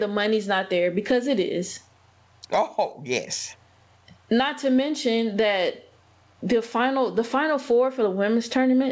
the money's not there because it is. Oh, yes. Not to mention that the final the final four for the women's tournament